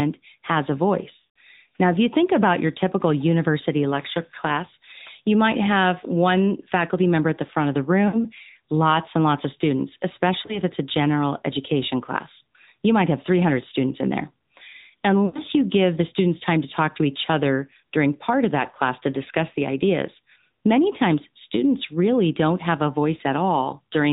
has a voice. Now, if you think about your typical university lecture class, you might have one faculty member at the front of the room, lots and lots of students, especially if it's a general education class you might have 300 students in there. Unless you give the students time to talk to each other during part of that class to discuss the ideas, many times students really don't have a voice at all during